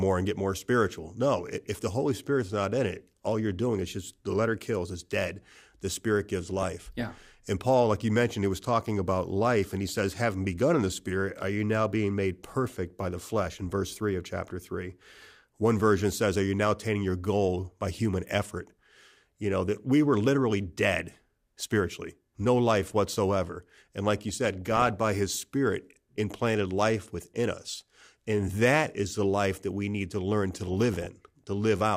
more and get more spiritual. No, if the Holy Spirit's not in it, all you're doing is just the letter kills, it's dead. The Spirit gives life. Yeah. And Paul, like you mentioned, he was talking about life, and he says, having begun in the Spirit, are you now being made perfect by the flesh in verse 3 of chapter 3. One version says, are you now attaining your goal by human effort? You know, that we were literally dead spiritually, no life whatsoever. And like you said, God by his Spirit implanted life within us. And that is the life that we need to learn to live in, to live